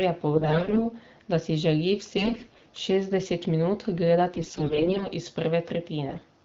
je poudaril, da si želi vseh šestdeset minut gledati Slovenijo iz prve tretjine.